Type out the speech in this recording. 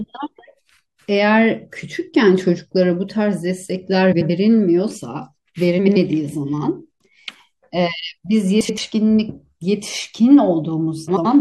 eğer küçükken çocuklara bu tarz destekler verilmiyorsa, verilmediği zaman eee, biz yetişkinlik yetişkin olduğumuz zaman